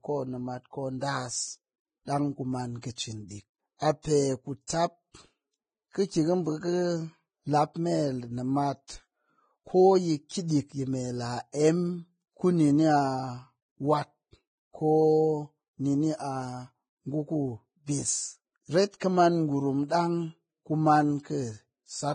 ko nimat ko ɗass ɗang ku man kɨ cin ɗik. A pe ku tap kɨ ki ɓe kɨ lap me nimat ko yi ki ɗik yii la emm kuni ni a wat ko nini a ngu ku bis, ret kɨ man ngurum ɗang ku man kɨ sat